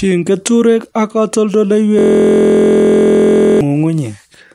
keturek ak katoldoloiwek nyung'unyek